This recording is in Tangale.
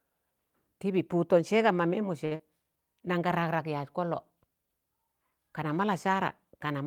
tịbị pụttọn sẹgam mọ miẹmọ sẹ naṉ ga rag rag yaaz kọllọ kana ma lasara, kana